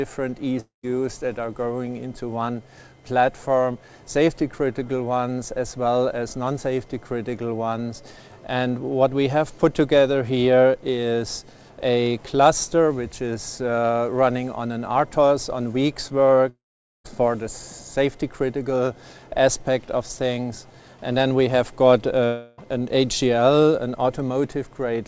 different ECUs that are going into one platform, safety critical ones as well as non-safety critical ones. And what we have put together here is a cluster which is uh, running on an RTOS, on VxWorks. for the safety critical aspect of things. And then we have got uh, an AGL, an automotive grade